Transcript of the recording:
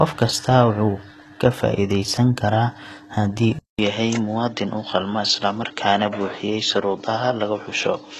Qof kastaa wuu ka faa’iideysan karaa haddii uu yahay muwaadin u qalma islamarkaana buuxiyay shuruudaha lagu xusho.